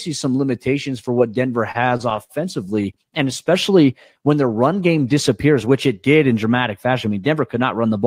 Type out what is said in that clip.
some limitations for what Denver has offensively, and especially when the run game disappears, which it did in dramatic fashion. I mean, Denver could not run the